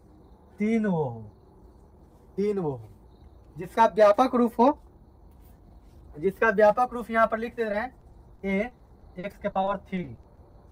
तीन वो हो तीन वो जिसका व्यापक रूप हो जिसका व्यापक रूप यहाँ पर लिख दे रहे हैं ए एक्स के पावर थ्री